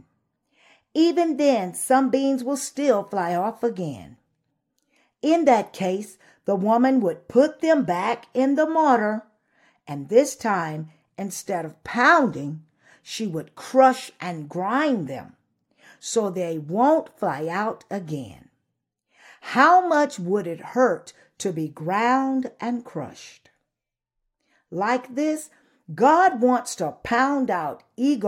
Even then, some beans will still fly off again. In that case, the woman would put them back in the mortar, and this time, instead of pounding, she would crush and grind them so they won't fly out again. How much would it hurt to be ground and crushed? Like this, God wants to pound out egos